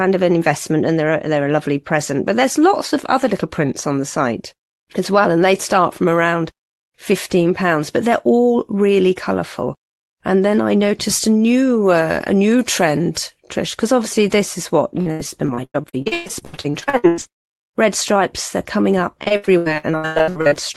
kind of an investment and they're a, they're a lovely present. But there's lots of other little prints on the site as well, and they start from around £15, but they're all really colourful. And then I noticed a new uh, a new trend, Trish, because obviously this is what, you know, this has been my job for years, spotting trends. Red stripes, they're coming up everywhere, and I love a red